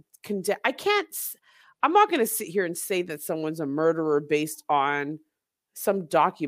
condemn. I can't. I'm not going to sit here and say that someone's a murderer based on some